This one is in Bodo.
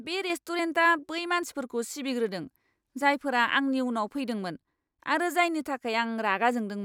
बे रेस्टुरेन्टा बै मानसिफोरखौ सिबिग्रोदों, जायफोरा आंनि उनाव फैदोंमोन आरो जायनि थाखाय आं रागा जोंदोंमोन!